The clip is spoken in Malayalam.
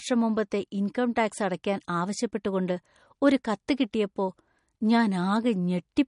വർഷം മുമ്പത്തെ ഇൻകം ടാക്സ് അടയ്ക്കാൻ ആവശ്യപ്പെട്ടുകൊണ്ട് ഒരു കത്ത് കിട്ടിയപ്പോ ഞാൻ ആകെ ഞെട്ടിപ്പോയി.